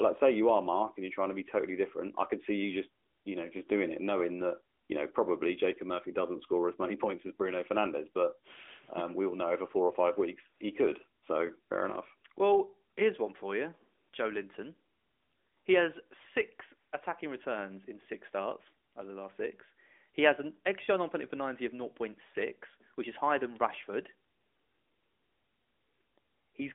let's say you are Mark and you're trying to be totally different, I could see you just you know just doing it, knowing that you know, probably Jacob Murphy doesn't score as many points as Bruno Fernandes, but um, we all know over four or five weeks he could. So fair enough. Well, here's one for you, Joelinton. He has six attacking returns in six starts over the last six. He has an XG non penalty per 90 of 0.6, which is higher than Rashford. He's